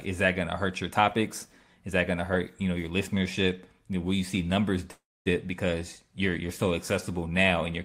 is that going to hurt your topics? Is that going to hurt you know your listenership? You know, will you see numbers dip because you're you're so accessible now and you're